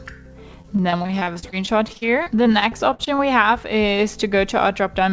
And then we have a screenshot here. The next option we have is to go to our drop down